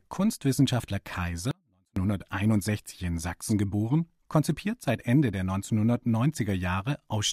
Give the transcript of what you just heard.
Kunstwissenschaftler Kaiser, 1961 in Sachsen geboren, konzipiert seit Ende der 1990er Jahre